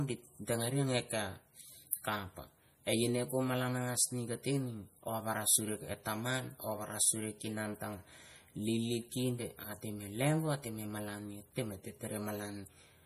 giteh dangereh geh kaph. Ah hi neh kap ha malan gash nih teh o'wara shureh atah mahn o'wara sureh kin ah tah, lili kindeh ateh meh leiuhoh ateh malaneh hutereh malanah